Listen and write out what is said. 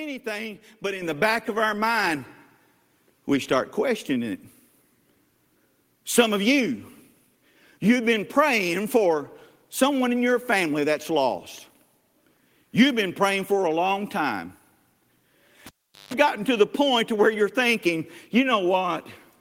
anything. But in the back of our mind, we start questioning it. Some of you, you've been praying for someone in your family that's lost. You've been praying for a long time. gotten to the point to where you're thinking, you know what?